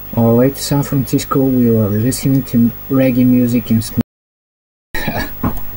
On our way to San Francisco, we were listening to reggae music and smoking weed.